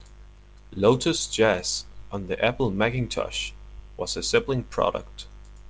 Lotus Jazz on the Apple Macintosh was a sibling product.